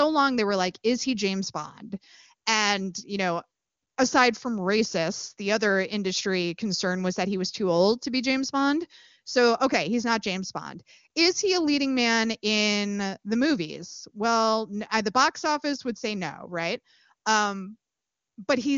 long they were like, is he James Bond? And, you know, aside from racists, the other industry concern was that he was too old to be James Bond. So, okay, he's not James Bond. Is he a leading man in the movies? Well, the box office would say no, right? Um, but he's